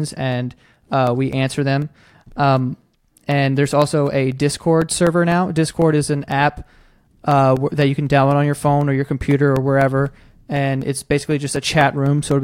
and uh, we answer them. Um, and there's also a Discord server now. Discord is an app uh, that you can download on your phone or your computer or wherever. And it's basically just a chat room. So it'll